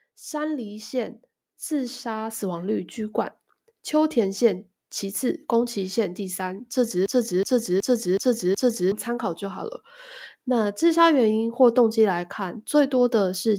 山梨县自杀死亡率居冠，秋田县其次，宫崎县第三。这只是参考就好了。那自杀原因或动机来看，最多的是